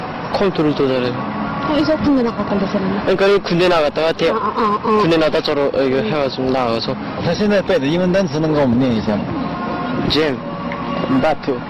他现在背的英文单词能给我们念一下吗